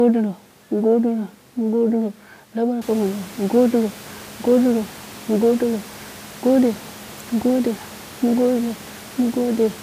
godiro mu godiro, mu godiro, mu godiro la barka mondo mu godiro, mu godiro, mu godiro mu gode, mu gode, mu gode, mu gode